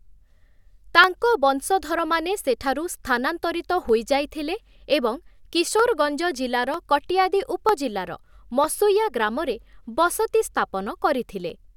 ତାଙ୍କ ବଂଶଧରମାନେ ସେଠାରୁ ସ୍ଥାନାନ୍ତରିତ ହୋଇଯାଇଥିଲେ ଏବଂ କିଶୋରଗଞ୍ଜ ଜିଲ୍ଲାର କଟିୟାଦି ଉପଜିଲ୍ଲାର ମସୁୟା ଗ୍ରାମରେ ବସତି ସ୍ଥାପନ କରିଥିଲେ ।